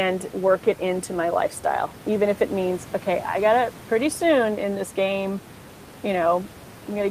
and work it into my lifestyle? Even if it means, okay, I got it pretty soon in this game, you know, I'm going to